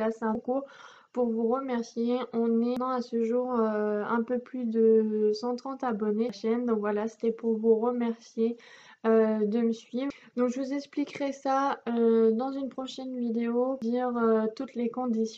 c'est un concours pour vous remercier. On est à ce jour euh, un peu plus de 130 abonnés chaîne. Donc voilà, c'était pour vous remercier euh, de me suivre. Donc je vous expliquerai ça euh, dans une prochaine vidéo dire toutes les conditions.